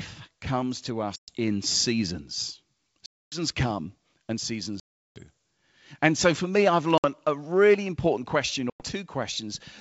comes to us in seasons. Seasons come and seasons And so for me, I've learned a really important question or two questions